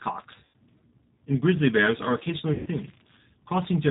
Muskox, and grizzly bears are occasionally seen, crossing to